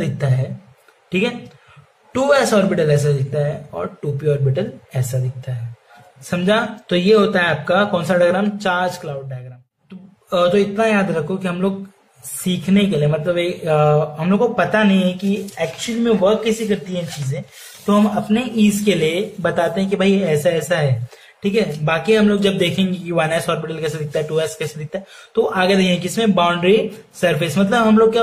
दिखता है ठीक है टू एस ऑर्बिटल ऐसा दिखता है और टू पी ऑर्बिटल ऐसा दिखता है समझा तो ये होता है आपका कौन सा डायग्राम चार्ज क्लाउड डायग्राम तो, तो इतना याद रखो कि हम लोग सीखने के लिए मतलब ए, आ, हम लोग को पता नहीं है कि एक्चुअल में वर्क कैसे करती है चीजें तो हम अपने ईज के लिए बताते हैं कि भाई ऐसा ऐसा है ठीक है बाकी हम लोग जब देखेंगे कि वन एस ऑर्बिटल कैसे दिखता है टू एस कैसे दिखता है तो आगे देखेंगे कि इसमें बाउंड्री सरफेस मतलब हम लोग क्या